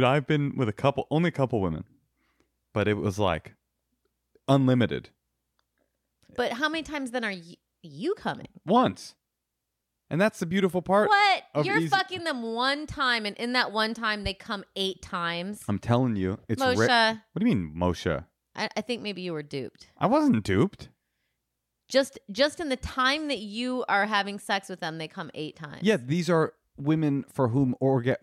I've been with a couple, only a couple women, but it was like unlimited But how many times then are you, you coming? once. And that's the beautiful part. What? You're easy- fucking them one time, and in that one time, they come eight times. I'm telling you, it's Moshe. Ri- what do you mean, Moshe? I, I think maybe you were duped. I wasn't duped. Just just in the time that you are having sex with them, they come eight times. Yeah, these are women for whom orga-